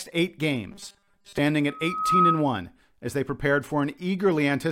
eight games, standing at 18 and 1 as they prepared for an eagerly